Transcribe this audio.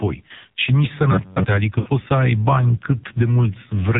și nici sănătatea. Adică poți să ai bani cât de mulți